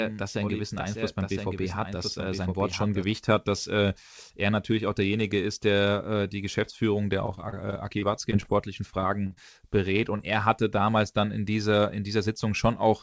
ähm, Olli, dass er, dass er einen gewissen Einfluss beim BVB hat, dass äh, sein Wort schon Gewicht hat, dass äh, er natürlich auch derjenige ist, der äh, die Geschäftsführung, der auch äh, Aki Watzke in sportlichen Fragen berät. Und er hatte damals dann in dieser, in dieser Sitzung schon auch